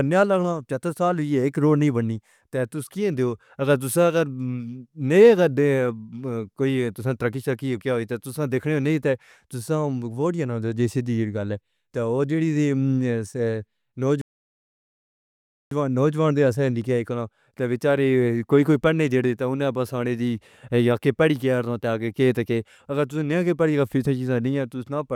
نیا لگنا پچہتر سال ہوئی ہے ایک روڈ نہیں بنی تے تس کین دیو اگر تسنہ اگر نہیں اگر دے کوئی تسنہ ترقی شرکی ہوگی تے تسنہ دیکھنیوں نہیں تے تسنہ ووٹ دینا تے سیدھی گال ہے تے او جی ڈی ڈی نوجوان نوجوانوں دے اسے نہیں کہہ ایکلا تے بیچارے کوئی کوئی پڑھ نہیں جہڑے تے اونہاں بس آہنی جی کی پڑھی کے آرتوں تے آگے کے تے کے اگر تسنہ نہیں کہہ پڑھی گا فیس چیسی نہیں ہیں تسنہ نہ